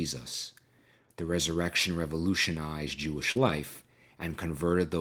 Jesus. The resurrection revolutionized Jewish life and converted